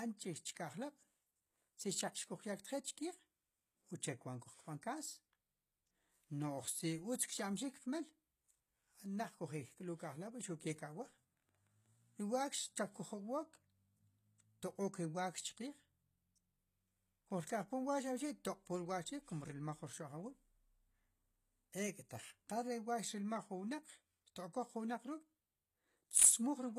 qb'an chki ajk'ob' si xaq xkujyaktjel chkiij uche kuant kujkb'an kaas nu'j si utz kcha'mxik kmel ne'j kujekk'lu' ki' alk'lob' xuq ke ki awaj ri wakx taq kujok'wook toq'ok ri wakx chqiij kujrka'jpon wakx achi toqpoon ri wakx chriij kumo rilmaj wu rxo'jwiil ek' taq qa ri wakx rilmaj ju wnaq xto'koq ju wnaq ruk' tsmuj ri